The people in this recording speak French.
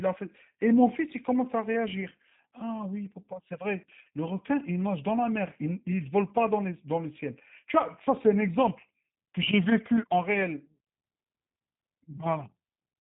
a fait. Et mon fils, il commence à réagir. Ah oui, papa, c'est vrai. Le requin, il nage dans la mer. Il ne vole pas dans les, dans le ciel. Tu vois, ça, c'est un exemple que j'ai vécu en réel. Voilà.